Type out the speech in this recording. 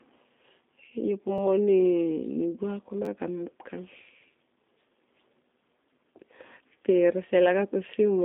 yo pu mo ne gua koma kamap ka. per se loka tosi